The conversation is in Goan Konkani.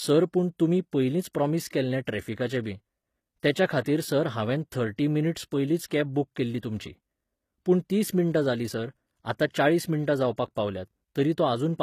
सर पूण तुमीं पयलींच प्रॉमिस केल्लें ट्रॅफिकाचें बी. तेच्या खातीर सर, हांवेन थर्टी मिनिट्स पयलींच कॅब बूक केल्ली तुमची. पूण तीस मिण्टां जालीं सर, आतां चाळीस मिण्टां जावपाक पावल्यांत, तरी तो आजून